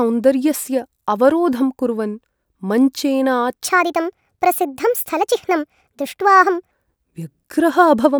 अवरोधं कुर्वन् मञ्चेन आच्छादितं प्रसिद्धं स्थलचिह्नं दृष्ट्वाहं व्यग्रः अभवम्।